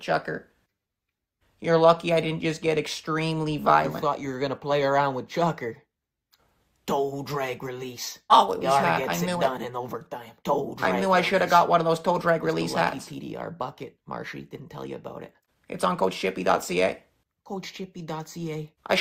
Chucker. You're lucky I didn't just get extremely violent. I thought you were gonna play around with Chucker. Toe drag release. Oh, it hat. Gets I knew it done in overtime. Toe drag. I knew I should have got one of those toe drag release the hats. TDR bucket. Marshy didn't tell you about it. It's on CoachChippy.ca. CoachChippy.ca. I